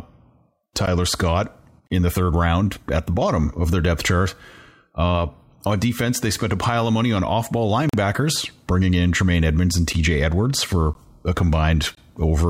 Tyler Scott in the third round at the bottom of their depth chart. Uh, on defense, they spent a pile of money on off ball linebackers, bringing in Tremaine Edmunds and TJ Edwards for a combined over